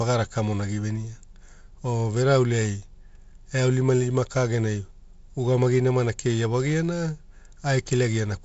pagara kamonagia venia o verauleai, e aunilimalima ka genai ugamagi namana keia wagia na ae kilagiana